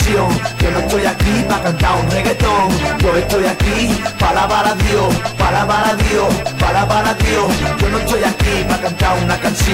canción Yo no estoy aquí para cantar un reggaetón yo estoy aquí para a Dios, para a Dios, para a Dios. Yo no estoy aquí para cantar una canción,